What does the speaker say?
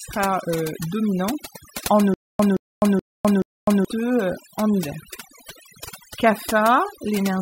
sera euh, dominante en venteux en hiver. Kapha, l'énergie